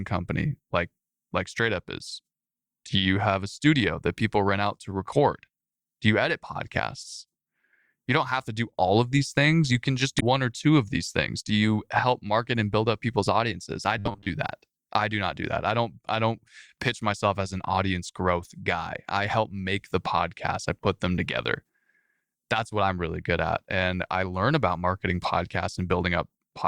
company like like Straight Up is? Do you have a studio that people rent out to record? Do you edit podcasts? you don't have to do all of these things. You can just one or two of these things. Do you help market and build up people's audiences? I don't do that. I do not do that. I don't I don't pitch myself as an audience growth guy. I help make the podcast. I put them together. That's what I'm really good at. And I learn about marketing podcasts and building up